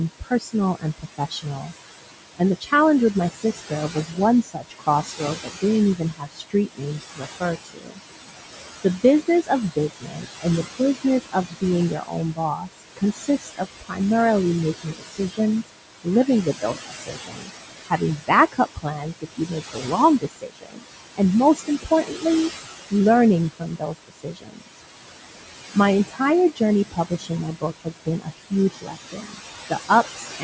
personal and professional. And the challenge with my sister was one such crossroad that didn't even have street names to refer to. The business of business and the business of being your own boss consists of primarily making decisions, living with those decisions, having backup plans if you make the wrong decision, and most importantly, learning from those decisions. My entire journey publishing my book has been a huge lesson the ups